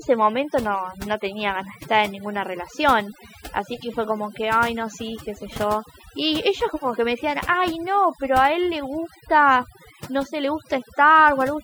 ese momento no, no tenía ganas de estar en ninguna relación, así que fue como que, ay, no, sí, qué sé yo, y ellos como que me decían, ay, no, pero a él le gusta, no sé, le gusta Star Wars, le gusta